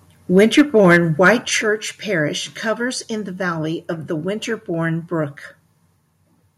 Winterborne Whitechurch parish covers in the valley of the Winterborne brook.